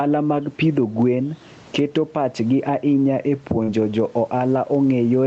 Ohala mag pidho gwen keto pachgi ahinya e puonjo jo ohala ong'e yore